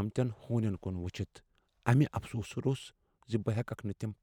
آمتٮ۪ن ہونٮ۪ن کن وٕچھتھ امہ افسوٗسہٕ روٚس ز بہٕ ہٮ۪ککھ نہٕ تم